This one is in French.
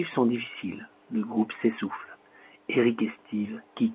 sont difficiles, le groupe s'essouffle: Éric et Steeve quittent.